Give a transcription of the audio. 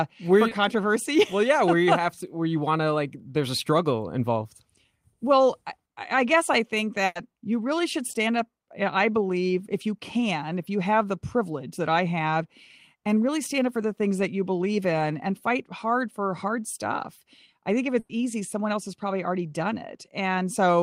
where for you, controversy well yeah where you have to where you want to like there's a struggle involved well I, I guess i think that you really should stand up i believe if you can if you have the privilege that i have and really stand up for the things that you believe in and fight hard for hard stuff I think if it's easy, someone else has probably already done it. And so